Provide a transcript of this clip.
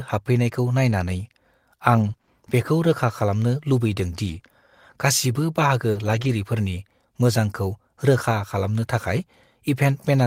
हाबफैनायखौ नायनानै, आं बेखौ रोखा खालामनो लुबैदों दि गासिबो बाहागो लागिरिफोरनि मोजांखौ रोखा खालामनो थाखाय इभेन्ट